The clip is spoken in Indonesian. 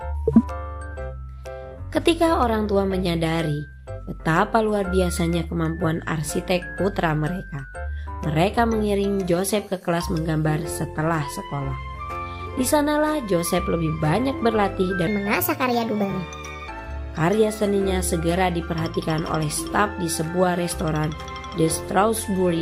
ketika orang tua menyadari betapa luar biasanya kemampuan arsitek putra mereka. Mereka mengirim Joseph ke kelas menggambar setelah sekolah. Di sanalah Joseph lebih banyak berlatih dan mengasah karya dubelnya. Karya seninya segera diperhatikan oleh staf di sebuah restoran di Strasbourg,